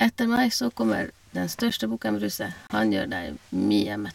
Etter meg så kommer den største bukken Bruse, han gjør deg mye